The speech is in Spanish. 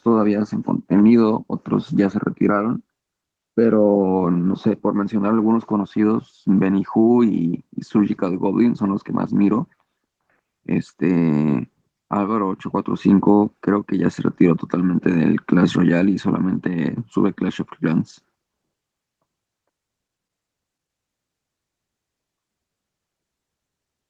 todavía sin contenido, otros ya se retiraron, pero no sé, por mencionar algunos conocidos, Benny Who y, y Surgical Goblin son los que más miro. Este, Álvaro ochocientos cuarenta y cinco creo que ya se retiró totalmente del Clash Royale y solamente sube Clash of Clans.